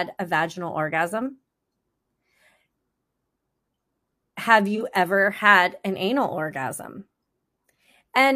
a vaginal orgasm? Have you ever had an anal orgasm? And